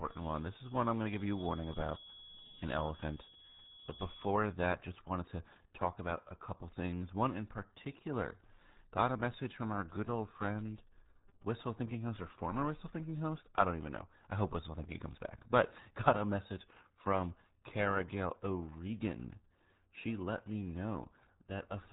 important one. This is one I'm going to give you a warning about an elephant. But before that, just wanted to talk about a couple things. One in particular, got a message from our good old friend, Wistful Thinking host or former Wistful Thinking host. I don't even know. I hope Wistful Thinking comes back. But got a message from Cara Gail O'Regan she let me know that a